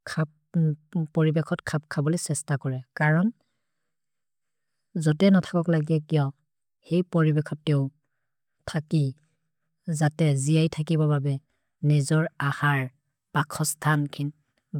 परिबेखत् खप् खबोले सेश्त कुरे। करन् जोते न थकक् लगे किय ही परिबेखत् तेओ थकि जाते जि ऐ थकि बबबे निजोर् अहर् ब खस्तन् किन्